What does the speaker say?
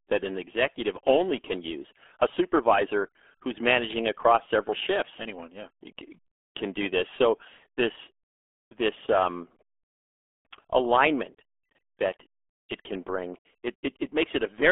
that an executive only can use. A supervisor who's managing across several shifts, anyone, yeah, can do this. So this this um, alignment that it can bring. It, it, it makes it a very,